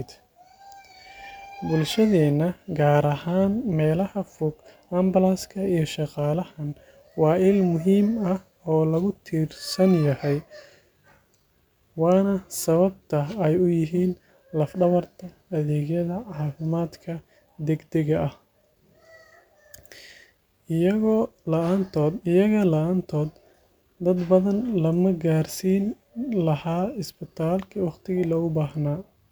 Bulshadeenna, gaar ahaan meelaha fog, ambalaaska iyo shaqaalahan waa il muhiim ah oo lagu tiirsan yahay, waana sababta ay u yihiin laf-dhabarta adeegyada caafimaadka degdegga ah. Iyaga la’aantood, dad badan lama gaarsiin lahaa isbitaalka waqtigii loogu baahnaa.